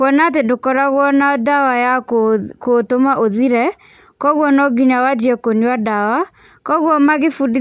kuona atĩ ndũkaragwo na ndawa ya kũũtũma ũthire, kũguo no nginya wanjie kũnyua ndawa, kũguo magĩbundithio